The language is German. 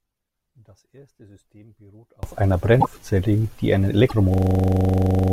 Das erste System beruht auf einer Brennstoffzelle, die einen Elektromotor